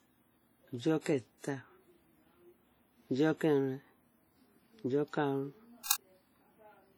ajijale okieta, ojutse otsogha, ojutse akeji ojutse ọkp̣ẹta ojutsẹ ọkẹrẹn,